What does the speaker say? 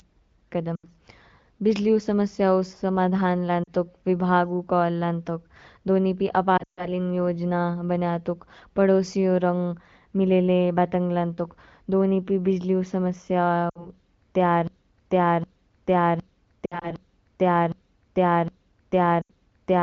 कदम बिजली ऊ समस्या ऊ समाधान लातोक, विभाग ऊ कॉल लातोक, दोनीपि अपातकालीन योजना बन्यातोक। पड़ोसी ऊ रंग मिलेले बातंग लातोक। दोनीपि बिजली ऊ समस्या